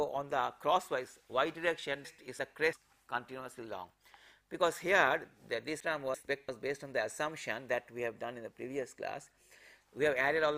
on the crosswise y direction the crest is continuously long because here this spectrum was based on the assumption that we have done in the previous class we have added all